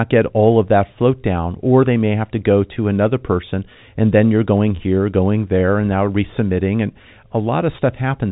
get all of that float down, or they may have to go to another person, and then you're going here, going there, and now resubmitting. And a lot of stuff happens